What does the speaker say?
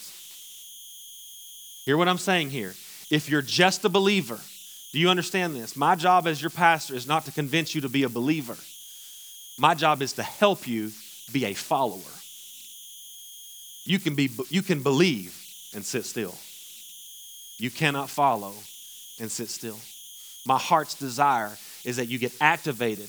Hear what I'm saying here. If you're just a believer, do you understand this? My job as your pastor is not to convince you to be a believer. My job is to help you be a follower. You can, be, you can believe and sit still. You cannot follow and sit still my heart's desire is that you get activated